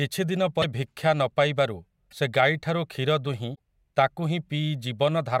କିଛିଦିନ ପରେ ଭିକ୍ଷା ନ ପାଇବାରୁ ସେ ଗାଈଠାରୁ କ୍ଷୀର ଦୁହିଁ ତାକୁ ହିଁ ପିଇ ଜୀବନ